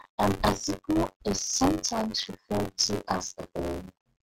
an "azimuth" is sometimes referred to as a bearing.